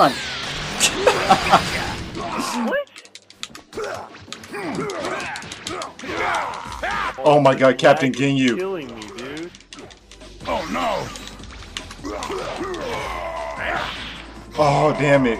on. oh my god, Captain Ginyu. Killing me, dude. Oh no. Oh damn it.